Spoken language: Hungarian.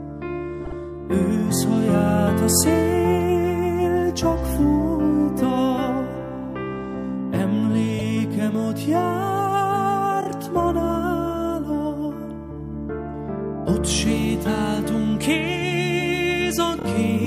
őszhaját a szél csak fújta, emlékem ott járt ma nála. Ott sétáltunk kéz a